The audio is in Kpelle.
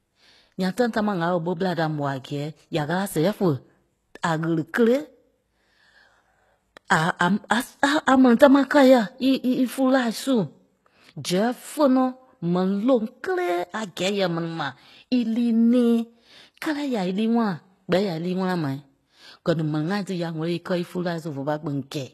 Ǹyaŋ tãi támaa ŋ̀âla woo ɓó ɓerai da mo a gɛ́ɛ ya ɣâla sɛɣɛi fe a ɣele kélee, a- a- a- a- a- mɛni támaa kɛ́ yɛ̂ í- í- í- ífulu laai su. Zɛɣɛ̂i fé nɔ́ m̀ɛni loŋ kélee a gɛ̂i yɛ m̀ɛni ma í lii nɛ̃ɛ. Kɛ́lɛ ya í líi ŋwana, gbɛ̂ɛ ɓé ya í líi ŋwanai mai? Gɛ̀ ní m̀ɛni ŋai tí ya ŋ̀wɛ̂lii é kɛ́ ífulu laai su vé pâi kpîŋ kɛ̂i.